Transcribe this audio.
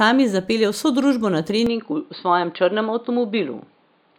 Sami zapelje vso družbo na trening v svojem črnem avtomobilu.